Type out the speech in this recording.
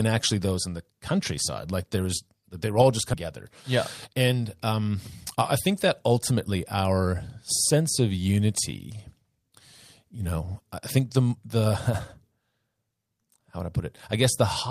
and actually those in the countryside. Like there is that they're all just kind together. Yeah. And um, I think that ultimately our sense of unity, you know, I think the the how would I put it? I guess the